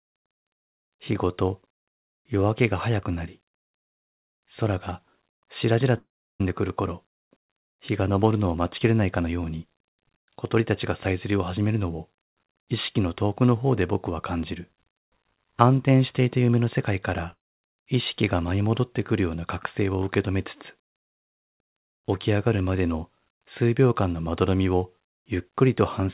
日ごと夜明けが早くなり、空が白々んでくる頃、日が昇るのを待ちきれないかのように、小鳥たちがさえずりを始めるのを、意識の遠くの方で僕は感じる。暗転していた夢の世界から、意識が舞い戻ってくるような覚醒を受け止めつつ、起き上がるまでの数秒間のまどろみをゆっくりと反